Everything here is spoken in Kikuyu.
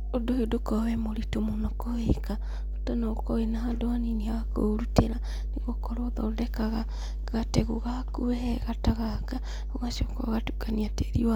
Ũndũ ũyũ ndũkoragwo wĩ mũritũ mũno kũwĩka, bata no ũkorwo na handũ hanini ha kũũrutĩra, nĩgũkorwo ũthondekaga gategũ gaku wega ta gaka, ũgacoka ũgatukania tĩri